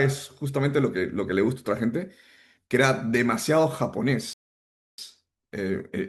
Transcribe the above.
es justamente lo que, lo que le gusta a otra gente, que era demasiado japonés. Eh, eh,